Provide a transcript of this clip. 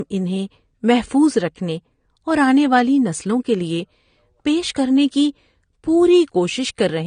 انہیں محفوظ رکھنے اور آنے والی نسلوں کے لیے پیش کرنے کی پوری کوشش کر رہے